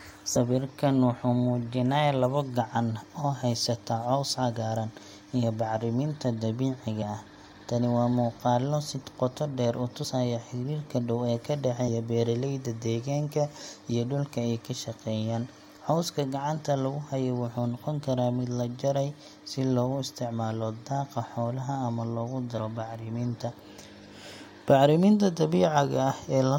Sawirkan wuxuu muujinayaa laba gacan oo haysta caws cagaaran iyo bacriminta dabiiciga ah. Tani waa muuqaallo si qoto dheer u tusaya xiriirka dhow ee ka dhaxeeya beeraleyda deegaanka iyo dhulka ay ka shaqeeyaan. Cawska gacanta lagu hayo wuxuu noqon karaa mid la jaray si loogu isticmaalo daaqa xoolaha ama loogu daro bacriminta. Bacriminta dabiiciga ah ee la